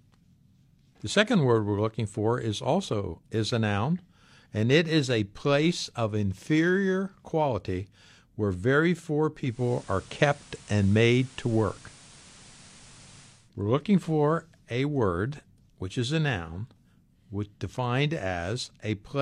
The second word we're looking for is also is a noun and it is a place of inferior quality where very poor people are kept and made to work. We're looking for a word, which is a noun, which defined as a